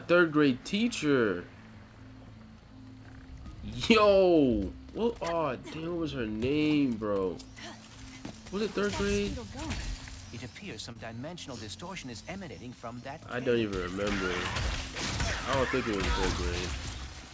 third grade teacher. Yo! What? Oh, damn, what was her name, bro? Was it third grade? It appears some dimensional distortion is emanating from that. I don't even remember. I don't think it was third grade.